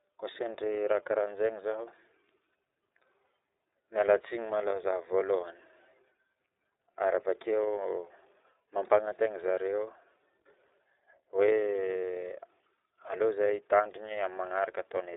Koa sendry raha karaha zaigny zaho mialtsigny zaho vialohany ary mampagnatagna zare we aleo zahay hitadrigny aminy magnaraka ataonay